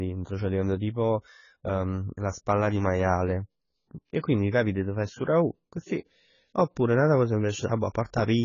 dentro. Ceh diventa tipo la spalla di maiale. E quindi 'e capit, t' faje stu ragù accussì, oppure n'ata cosa che m' piace a fa, vabbuò apparte 'a